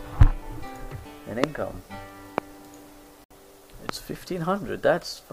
An income. It's 1500. That's